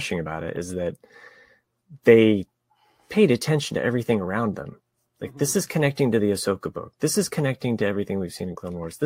gushing about it is that they paid attention to everything around them. Like, mm-hmm. this is connecting to the Ahsoka book. This is connecting to everything we've seen in Clone Wars. This